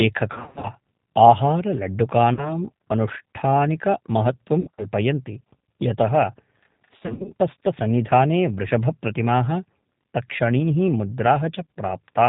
लेखकाः आहारलड्डुकानाम् अनुष्ठानिकमहत्त्वं कल्पयन्ति, यतः समीपस्थसन्निधाने वृषभप्रतिमाः, तक्षणीः, मुद्राः च प्राप्ताः।